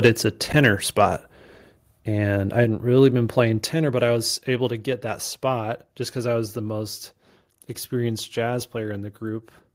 it's a tenor spot and I hadn't really been playing tenor, but I was able to get that spot just because I was the most experienced jazz player in the group.